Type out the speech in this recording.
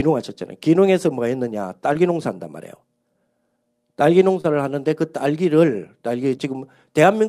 기농하셨잖아요. 기농에서 뭐 했느냐? 딸기 농사한단 말이에요. 딸기 농사를 하는데 그 딸기를 딸기 지금 대한민국에서